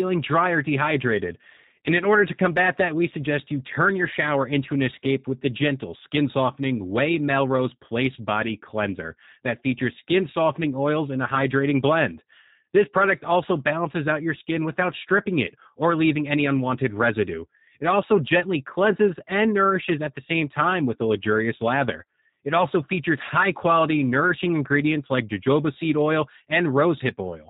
feeling dry or dehydrated. And in order to combat that, we suggest you turn your shower into an escape with the gentle, skin softening OUAI Melrose Place Body Cleanser that features skin softening oils and a hydrating blend. This product also balances out your skin without stripping it or leaving any unwanted residue. It also gently cleanses and nourishes at the same time with a luxurious lather. It also features high quality, nourishing ingredients like jojoba seed oil and rosehip oil.